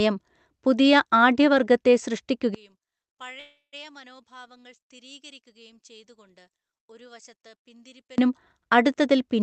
നയം പുതിയ ആഢ്യവര്‍ഗത്തെ സൃഷ്ടിക്കുകയും പഴയ മനോഭാവങ്ങൾ സ്ഥിരീകരിക്കുകയും ചെയ്തുകൊണ്ട് ഒരു വശത്ത് പിന്തിരിപ്പനും അടുത്തതിൽ